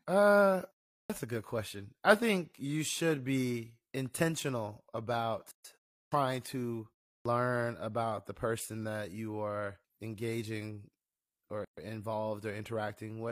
Uh that's a good question. I think you should be intentional about trying to learn about the person that you are engaging or involved or interacting